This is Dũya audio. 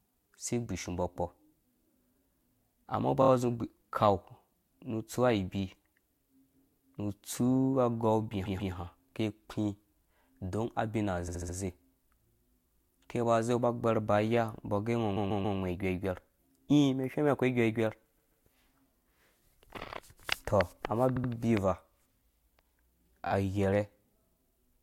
si igbishu mbɔkpɔ amma ung uba uzĩ ukau, nu utsu abi nu utsi agɔu ubiĩ hã ake akpiĩ don abina azei ake aba zei ungo ubɛr uba ni iya umbɔ age ungo ungwɛ igwerhgwerh ii umɛn ihweng mɛn akoi igwerh-gwerh, utɔ amma abi uvaa awu igherhe